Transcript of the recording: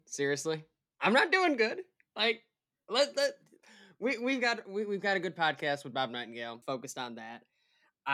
Seriously? I'm not doing good. Like let let we we've got we, we've got a good podcast with Bob Nightengale. focused on that.